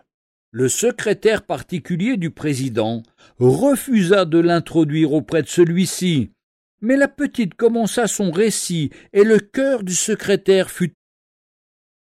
Le secrétaire particulier du président refusa de l'introduire auprès de celui-ci, mais la petite commença son récit et le cœur du secrétaire fut touché